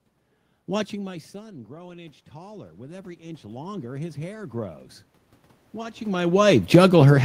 Watching my son grow an inch taller with every inch longer his hair grows. Watching my wife juggle her hectic